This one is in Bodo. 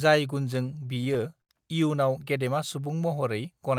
जाय गुणजों बियो इयुनाव गेदेमा सुबुं महरै